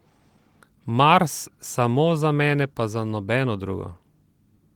Mars, samo za mene pa za nobeno drugo.